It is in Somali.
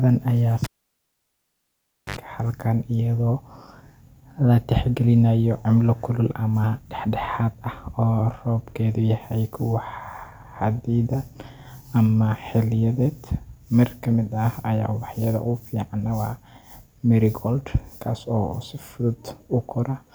badan ayaa halkan iyadoo la tixgelinayo cimilo kulul ama dhexdhexaad ah oo roobabkeedu yahay kuwa xaddidan ama xilliyeed. Mid ka mid ah ubaxyada ugu fiican waa Marigold, kaas oo si fudud u kora